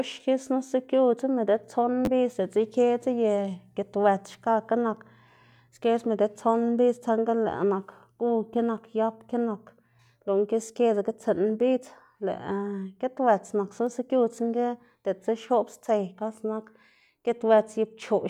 xki xnusa giudzu medid tson midz diꞌltsa ikedzu y gitswëts kakga nak skedz medid tson mbidz, tsaꞌnga lëꞌ nak guki nak yapki nak, lëꞌ guꞌn ki skedzaga tsiꞌn mbidz, lëꞌ gitwëts nak snusa giudz guꞌn ki diꞌltsa xoꞌb stse, kase nak gitwëts y pchoꞌx